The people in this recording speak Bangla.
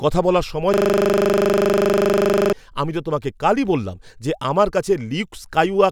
কথা বলার সময় আমি তো তোমাকে কালই বললাম যে আমার কাছে লিউক স্কাইওয়াকারের